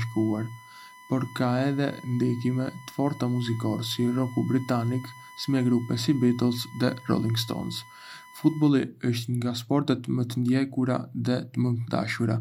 Bashkuar, por ka edhe ndikime të forta muzikore, si rocku britanik me grupe si Beatles dhe Rolling Stones. Futbolli është një nga sportet më të ndjekura dhe më të dashura,